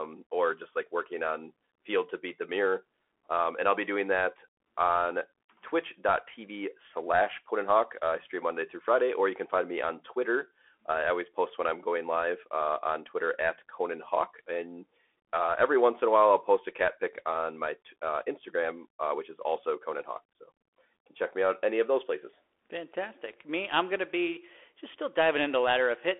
um, or just like working on Field to beat the mirror. Um, and I'll be doing that on twitch.tv slash Conan Hawk. Uh, I stream Monday through Friday, or you can find me on Twitter. Uh, I always post when I'm going live uh, on Twitter at Conan Hawk. And uh, every once in a while, I'll post a cat pic on my t- uh, Instagram, which is also Conan Hawk. So you can check me out any of those places. Fantastic. Me, I'm going to be just still diving into the ladder. I've hit